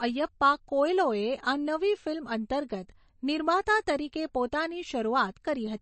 અય્યપ્પા કોએલોએ આ નવી ફિલ્મ અંતર્ગત નિર્માતા તરીકે પોતાની શરૂઆત કરી